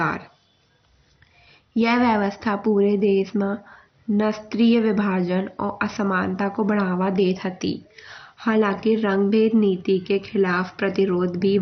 अधिकार। यह व्यवस्था पूरे देश मा विभाजन और असमानता को बढ़ावा देत हती। हालांकि की रंगभेद नीति के खिलाफ प्रतिरोध भी